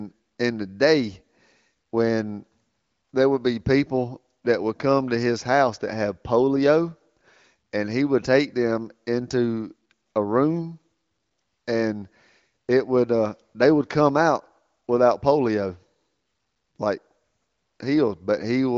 in the day when there would be people that would come to his house that had polio and he would take them into a room and it would uh, they would come out without polio like healed but he